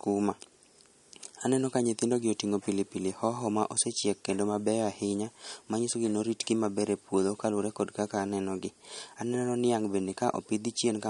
skuma, aneno ka nyithindogi oting'o pilipili hoho ma osechiek kendo mabeyo ahinya, manyiso ni ne oritgi maber e puodho kaluore kod kaka anenogi, aneno niang' bende ka opidh chien